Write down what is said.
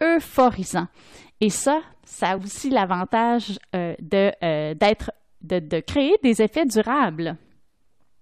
euphorisant. Et ça, ça a aussi l'avantage euh, de, euh, d'être, de, créer des effets durables.